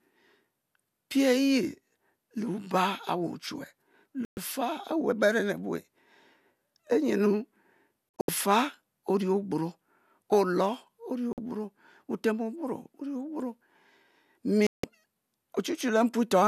pie eyi le'oba awu ochuwue, le’ ofa awu beren abue, le nyenu? o'fa ori ogburo, olor o'ri ogburo wu'tem oburo wu'ri ogburo, mi ochu chu le mputoh